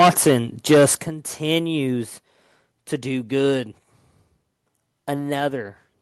Watson just continues to do good. Another